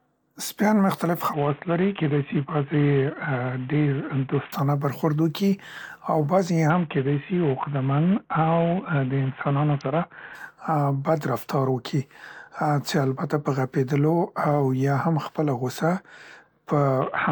سپیان مختلف خواص لري، کیدای سي بعضې یې ډیر دوستانه برخورد وکي، او بعضي یې هم کیدای سي عقده مند او د انسانو سره اه بد رفتار وکي چې البته په غپیدلو او یا هم خپله غوصه په